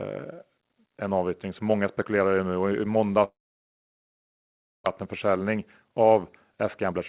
en avyttring som många spekulerar i nu och i måndag att en försäljning av S-Gamblers